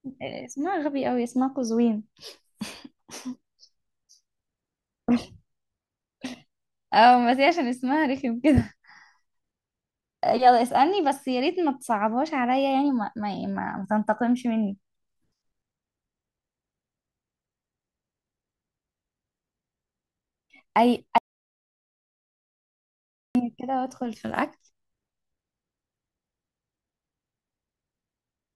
آه، اسمها غبي أوي اسمها قزوين أو بس هي عشان اسمها رخم كده آه، يلا اسألني بس يا ريت ما تصعبهاش عليا يعني ما ما ما, ما تنتقمش مني أي الدنيا كده وادخل في الأكل